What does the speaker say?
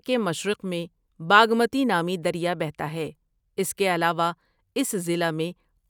کے مشرق میں باگمتی نامی دریا بہتا ہے، اس کے علاوہ اس ضلع میں